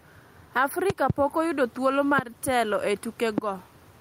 Afrika pok oyudo thuolo mar tele e tuke go